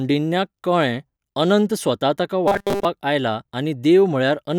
कौंडिन्याक कळ्ळें, अनंत स्वता ताका वाटावपाक आयला आनी देव म्हळ्यार